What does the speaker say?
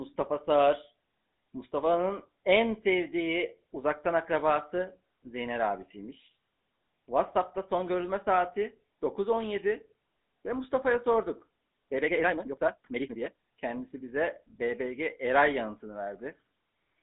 Mustafa Sağır. Mustafa'nın en sevdiği uzaktan akrabası Zeynel abisiymiş. WhatsApp'ta son görülme saati 9.17 ve Mustafa'ya sorduk. BBG Eray mı yoksa Melih mi diye. Kendisi bize BBG Eray yanıtını verdi.